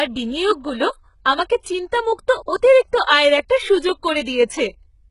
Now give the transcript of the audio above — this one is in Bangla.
বিনিয়োগগুলো আমাকে চিন্তামুক্ত অতিরিক্ত আয়ের একটা সুযোগ করে দিয়েছে।